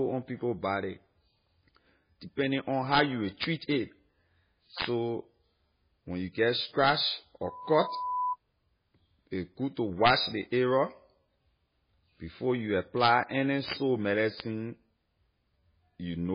on people body depending on how you wey treat it so when you get scratch or cut a good to wash ley area before you apply any sore medicine you